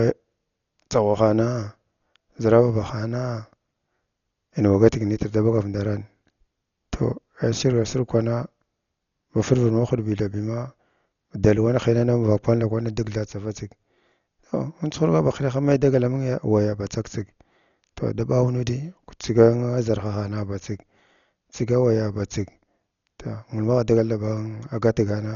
tsaghwa hagha zarha babanaa inwagatig nitr da ɓagav ndanar toh asirga sirga kwana ba mirviɗ mahwudi mbina dalwan hinana amvak pal ndakwani diʒga tsara tsig toh in chuhurga ba hinehamung amai digali wayaa batsagtsig toh da ɓaw nudii toh tsiga zarha hana ba tsig tsiga wayaa ba tsig toh ngulum agh dagal da gatgana